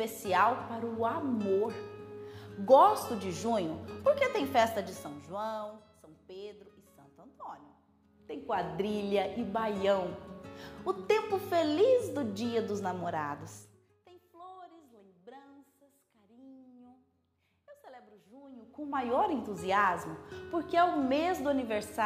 especial para o amor. Gosto de junho porque tem festa de São João, São Pedro e Santo Antônio. Tem quadrilha e baião. O tempo feliz do Dia dos Namorados. Tem flores, lembranças, carinho celebro junho com maior entusiasmo porque é o mês do aniversário